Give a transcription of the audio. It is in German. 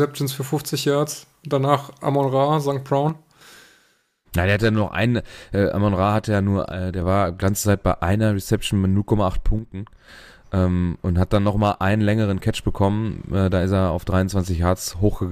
Receptions für 50 Yards. Danach Amon Ra, St. Brown. Na, der hatte ja nur einen, äh, Amon Ra hatte ja nur, äh, der war die ganze Zeit bei einer Reception mit 0,8 Punkten ähm, und hat dann nochmal einen längeren Catch bekommen. Äh, da ist er auf 23 Yards hochgegangen.